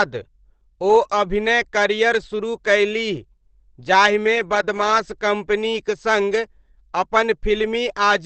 ओ अभिनय करियर शुरू कयलीह, जाहिमे बदमाश कम्पनीक सङ्ग अपन फिल्मी